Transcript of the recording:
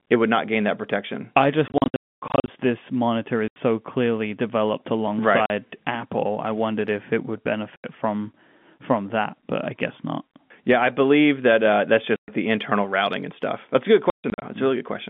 it would not gain that protection. I just wondered because this monitor is so clearly developed alongside right. Apple, I wondered if it would benefit from from that, but I guess not. Yeah, I believe that uh, that's just like the internal routing and stuff. That's a good question, though. It's a really good question.